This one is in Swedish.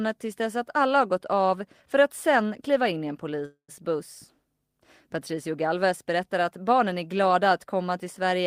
tills dess att alla har gått av för att sen kliva in i en polisbuss. Patricio Galvez berättar att barnen är glada att komma till Sverige